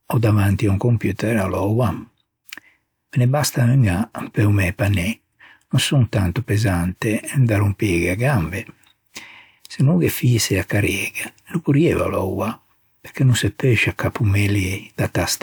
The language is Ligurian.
ò davanti à un computer à louâ. Ne basta uña pe-o mæ panî, no son tanto pesante da rompîghe e gambe. Se no ghe foïse a carrega, no porrieiva louâ perché no se peu sciaccâ i pommelli da tastea